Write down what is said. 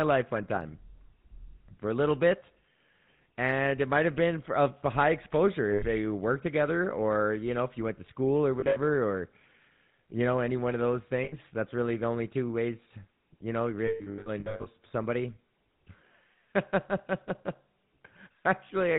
life one time for a little bit. And it might have been for, of high exposure if they worked together or, you know, if you went to school or whatever, or you know, any one of those things. That's really the only two ways, you know, really, really knows somebody. Actually, I